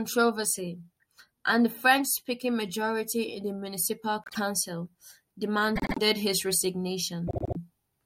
controversy, and the French-speaking majority in the municipal council demanded his resignation.